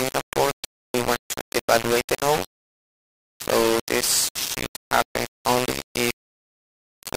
in a port we want to evaluate the node so this should happen only if